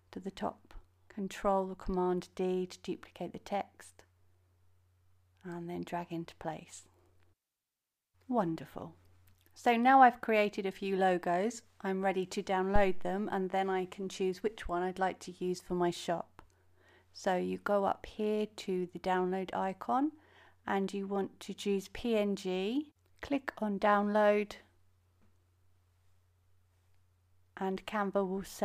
to the top. Control or Command D to duplicate the text, and then drag into place. Wonderful. So now I've created a few logos, I'm ready to download them and then I can choose which one I'd like to use for my shop. So you go up here to the download icon and you want to choose PNG, click on download and Canva will